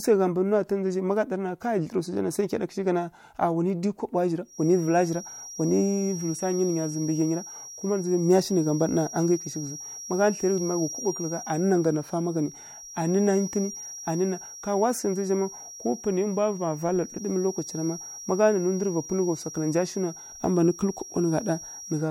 swai gha mbanǝ ma ghá ɗarǝ na ndza zǝ zha na dlǝra wsa zha sai nǝ hya ɗa kǝshi gha na wu nǝ dǝyi kaɓowa zhi ra wa nǝ vǝla zhi ra wu nǝ vǝlǝw swa ghǝnyi nai nya mban zǝmǝ mbǝ ghya nyi ra miya shi nai gha mban magha ghǝzǝw kaɓo kǝla gha na fama gha nǝ anǝ na ntǝnǝ kai wa sǝghǝrǝvǝ na ndza zǝ zha ma ko panai mbwa va vala ɗǝɗǝmǝ lokaca ra ma má gha nanǝ ndu rǝ vapunǝ gha swa kǝla ghǝnja shiw na a mban kǝlǝ kaɓo nǝ gha ɗa nǝ